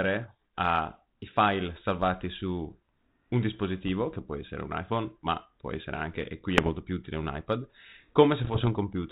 ai file salvati su un dispositivo, che può essere un iPhone, ma può essere anche, e qui è molto più utile, un iPad, come se fosse un computer.